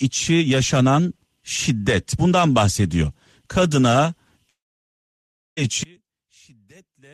içi yaşanan şiddet. Bundan bahsediyor. Kadına, içi şiddetle